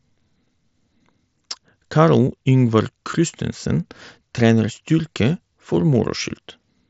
Carl Yngvar Christensen trener styrke for moro skyld.